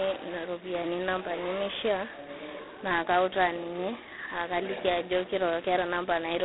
iropiyiani namba nemeishiaa naa kautaa ninye aa kaliki ajo keeta inamba